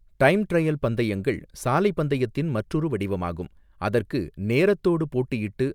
time trial பந்தயங்கள், சாலை பந்தயத்தின் மற்றொரு வடிவமாகும், அதற்கு நேரத்தோடு போட்டியிட்டு